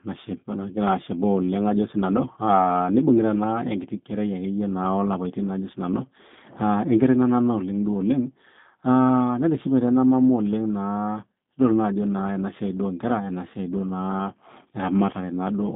emama nagira ashipa oleng nibungita enkerai olapaiyon Ajo nanu enkerai nana oleng netishipe naa ena mama oleng kidolita naa Ajo enasiai